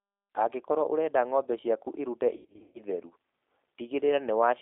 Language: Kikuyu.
Angĩkorwo ũrenda ng'ombe ciaku irute iria rĩingĩ itheru, tigĩlĩla